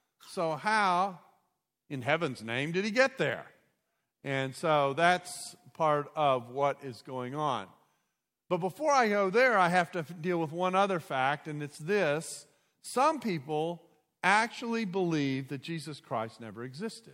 So, how in heaven's name did he get there? And so that's part of what is going on. But before I go there, I have to deal with one other fact, and it's this some people actually believe that Jesus Christ never existed.